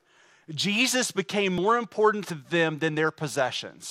Jesus became more important to them than their possessions.